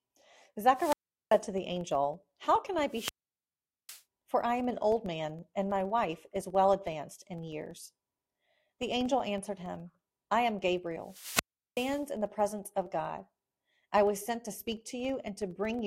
to the angel, How can I for I am an old man, and my wife is well advanced in years. The angel answered him, I am Gabriel, in the presence of God. I was sent to speak to you and to bring